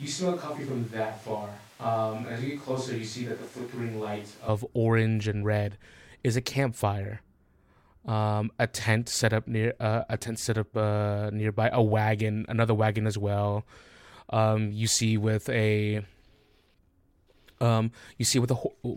you smell coffee from that far. Um, and as you get closer, you see that the flickering light of orange and red is a campfire, um, a tent set up near uh, a tent set up uh, nearby, a wagon, another wagon as well. Um, you see with a um, you see with the ho-